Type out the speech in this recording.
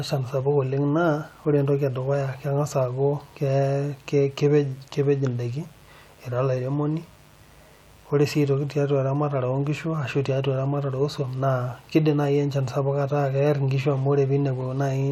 shan sapuk oleng' naa ore entoki edukuya keng'as aaku [kee] kepej indaiki ira olairemoni, ore sii aitoki tiatua eramatare oonkishu ashu tiatua eramatare osuam naa keidim nai enchan sapuk ataa kearr inkishu amu ore peinepu nai